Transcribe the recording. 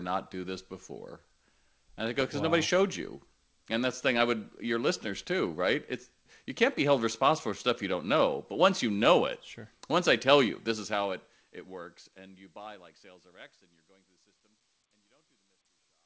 not do this before?" And I go, "Because wow. nobody showed you." And that's the thing I would your listeners too, right? It's you can't be held responsible for stuff you don't know. But once you know it, sure. once I tell you this is how it, it works, and you buy like Sales RX and you're going through the system and you don't do the mystery shops,